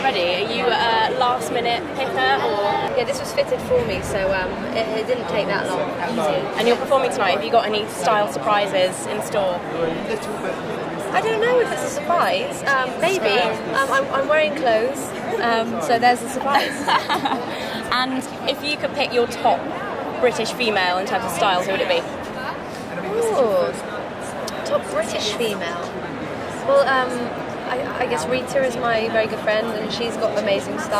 ready? Are you a last minute picker or? Yeah, this was fitted for me, so um, it, it, didn't take that long. easy. And you're performing tonight. Have you got any style surprises in store? I don't know if it's a surprise. Um, maybe. Um, I'm, I'm, wearing clothes, um, so there's a surprise. and if you could pick your top British female in terms of styles, who would it be? Ooh, top British female. Well, um, I, I, guess Rita is my very good friend, and she's got amazing style,